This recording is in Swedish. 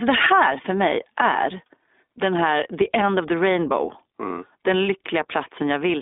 det här för mig är den här the end of the rainbow. Mm. Den lyckliga platsen jag vill